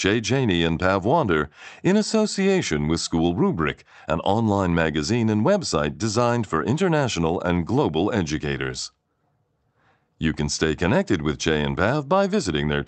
Chey Cheney and Pav Wander in association with School Rubric, an online magazine and website designed for international and global educators. You can stay connected with Chey and Pav by visiting their